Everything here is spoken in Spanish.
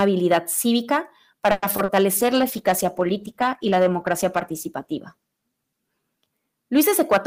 habilidad cívica para fortalecer la eficacia política y la democracia participativa. Luis es